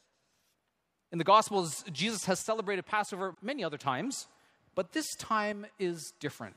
In the Gospels, Jesus has celebrated Passover many other times, but this time is different.